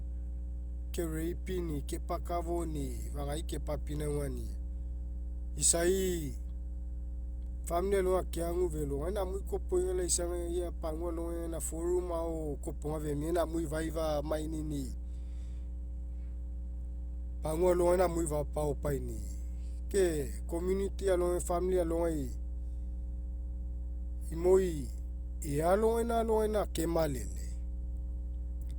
ke rape'ini'i kepa kafo'oni'i fagai kepa pinaugaini'i, isai famili aloi ai akeagu felo. Gaina amui kopei aga ia pagua alogai foruma ao kopoga femia gaina amui faifa'a maini'i pagua alogai gaina amui fapaopaini'i. Ke community alogai famili alogai inioi ealegai alogaina akemalele.